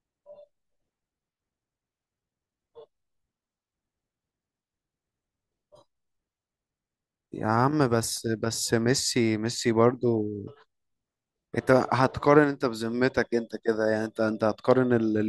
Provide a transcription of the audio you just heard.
يا عم بس بس ميسي ميسي برضو انت هتقارن انت بذمتك انت كده يعني انت انت هتقارن ال- اللي